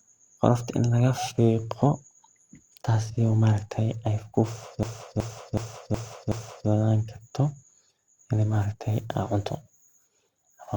qudharta lafiqo waxaa dici kartaa